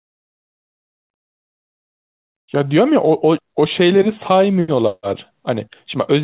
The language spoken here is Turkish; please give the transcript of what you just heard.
Ya diyorum ya o, o, o şeyleri saymıyorlar. Hani şimdi